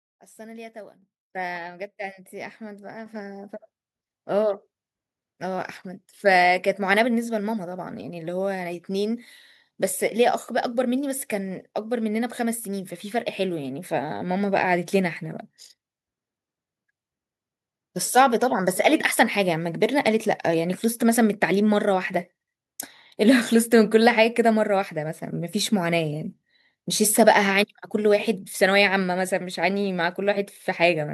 اصل انا ليا توأم فبجد يعني انت احمد بقى ف ف- اه اه احمد فكانت معاناة بالنسبة لماما طبعا يعني اللي هو انا اتنين بس ليا اخ بقى اكبر مني بس كان اكبر مننا بخمس سنين ففي فرق حلو يعني فماما بقى قعدت لنا احنا بقى بس صعب طبعا بس قالت احسن حاجة لما كبرنا قالت لا يعني خلصت مثلا من التعليم مرة واحدة اللي هو خلصت من كل حاجة كده مرة واحدة مثلا مفيش معاناة يعني مش لسه بقى هعاني مع كل واحد في ثانوية عامة مثلا مش هعاني مع كل واحد في حاجة